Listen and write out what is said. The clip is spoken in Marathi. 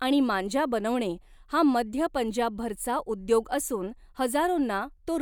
आणि मांजा बनवणे हा मध्य पंजाबभरचा उद्योग असून हजारोंना तो